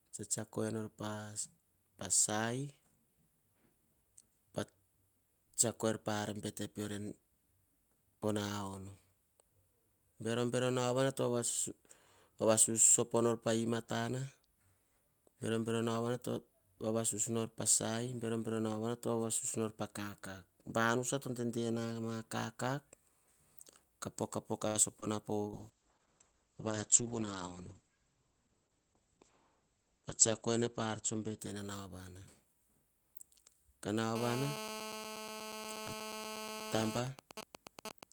pa sai tsiako er pah ar bete peor poh na ono bero bero nauya to vavasus sopo nor pah imatana bero bero nawwa to vavasu nor pah sahi ubam to vavasuc nor pah kakak banusa to dedenama kaka kah pokapoka na poh vatsu naono, tsiako pah ar bete peoh. kah ah taba